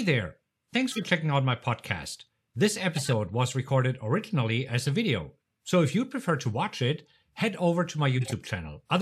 there! Thanks for checking out my podcast. This episode was recorded originally as a video, so if you'd prefer to watch it, head over to my YouTube channel.